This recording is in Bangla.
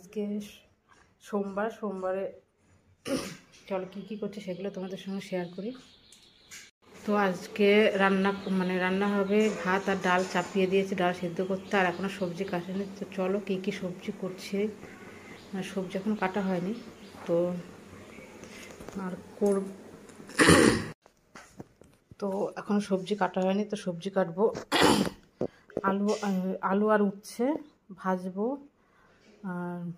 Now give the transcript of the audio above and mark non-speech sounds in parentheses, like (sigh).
আজকে সোমবার সোমবারে (coughs) চলো কী কী করছে সেগুলো তোমাদের সঙ্গে শেয়ার করি তো আজকে রান্না মানে রান্না হবে ভাত আর ডাল চাপিয়ে দিয়েছে ডাল সেদ্ধ করতে আর এখনও সবজি কাটেনি তো চলো কী কী সবজি করছে মানে সবজি এখন কাটা হয়নি তো আর করব (coughs) তো এখন সবজি কাটা হয়নি তো সবজি কাটবো আলু আলু আর উচ্ছে ভাজবো আর